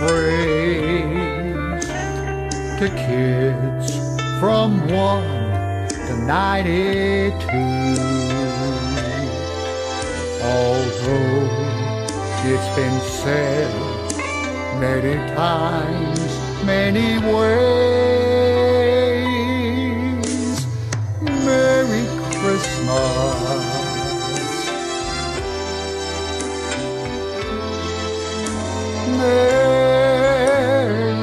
phrase to kids from one to 92. Although it's been said many times, many ways, Merry Christmas. Merry